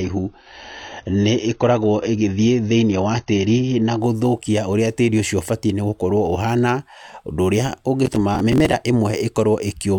karaihu, nĩ ĩkoragwo ĩgĩthiĩ thĩinĩ wa tĩri na gũthũkia ũrĩa tĩri ũcio ũbatiĩ nĩ gũkorwo ũhana, ũndũ urĩa ũngĩtuma mĩmera ĩmwe ĩkorwo ĩkĩũma,